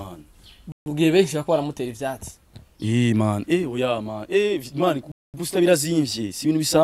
bubwiye benshi bakora baramutera ibyatsi eh man eh oya man eh man kubusta birazimvye si ibintu bisanzwe